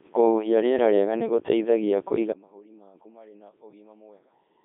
Kũhuhia rĩera rĩega nĩ gũteithagia kũiga